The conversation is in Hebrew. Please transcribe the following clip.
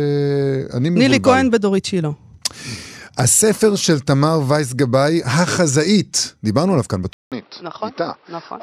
אה, אני מבולבל. נילי כהן ודורית שילה. הספר של תמר וייס גבאי, החזאית, דיברנו עליו כאן בתוכנית. נכון. איתה. נכון.